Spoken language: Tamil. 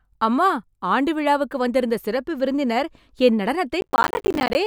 அம்மா, ஆண்டு விழாவுக்கு வந்திருந்த சிறப்பு விருந்தினர், என் நடனத்தை பாராட்டினாரே...